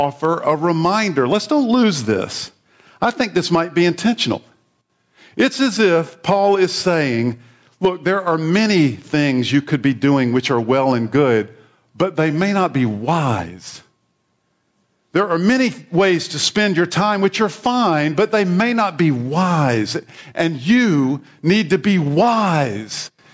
offer a reminder. Let's don't lose this. I think this might be intentional. It's as if Paul is saying, Look, there are many things you could be doing which are well and good, but they may not be wise. There are many ways to spend your time which are fine, but they may not be wise. And you need to be wise